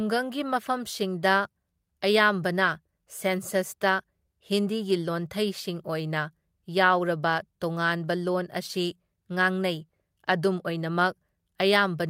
ꯈꯨꯡꯒꯪꯒꯤ ꯃꯐꯝꯁꯤꯡꯗ ꯑꯌꯥꯝꯕꯅ ꯁꯦꯟꯁꯁꯇ ꯍꯤꯟꯗꯤꯒꯤ ꯂꯣꯟꯊꯩꯁꯤꯡ ꯑꯣꯏꯅ ꯌꯥꯎꯔꯕ ꯇꯣꯉꯥꯟꯕ ꯂꯣꯟ ꯑꯁꯤ ꯉꯥꯡꯅꯩ, ꯑꯗꯨꯝ ꯑꯣꯏꯅꯃꯛ ꯑꯌꯥꯝꯕꯅꯗꯤ